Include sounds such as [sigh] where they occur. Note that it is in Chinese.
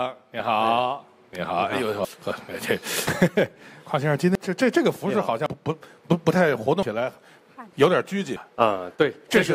你好，你好。哎呦呵，这 [laughs] 邝先生今天这这这个服饰好像不不不不太活动起来，有点拘谨哈。啊，对，这个